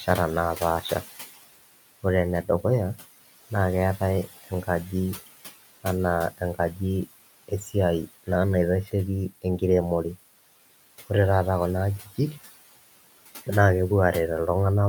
napaasha, ene dukuya naa keatai enkaji anaa enkaji esiai naa naitasheiki enkiremore, ore taata Kuna ajijik naa kepuo aret iltung'ana